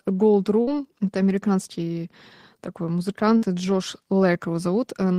Gold Room. Это американский такой музыкант, Джош Лэк его зовут. Э, ну,